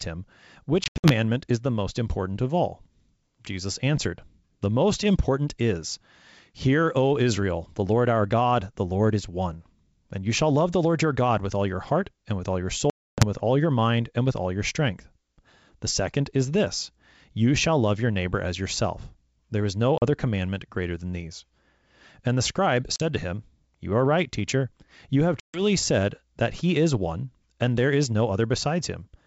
him, Which commandment is the most important of all? Jesus answered, The most important is, Hear, O Israel, the Lord our God, the Lord is one. And you shall love the Lord your God with all your heart, and with all your soul, with all your mind, and with all your strength. The second is this You shall love your neighbor as yourself. There is no other commandment greater than these. And the scribe said to him, You are right, teacher. You have truly said that he is one and there is no other besides him.